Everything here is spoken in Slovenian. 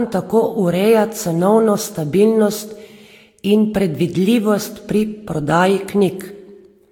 tako ureja cenovno stabilnost in predvidljivost pri prodaji knjig.